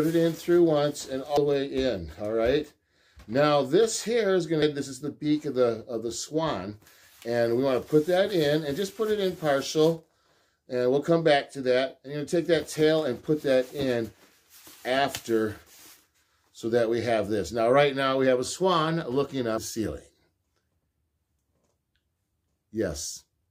it in through once and all the way in, all right? Now this here is going head. This is the beak of the of the swan. And we want to put that in and just put it in partial. And we'll come back to that. And you're going to take that tail and put that in after so that we have this. Now right now we have a swan looking up the ceiling. Yes,